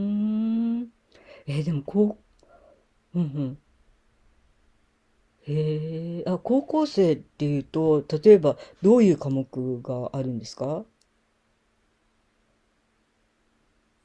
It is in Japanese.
ん。えでも、こう、うんうん。へえ、あ、高校生っていうと、例えば、どういう科目があるんですか